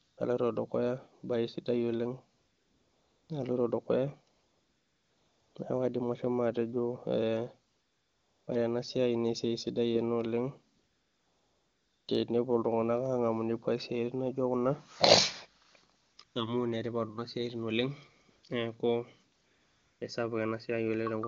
naloito dukuya idipa atejo orw enasiai na esiaia sidai oleng tenepuo ltunganak angamu ina neaku enetipat oleng neaku esapuk enasiai oleng tenkop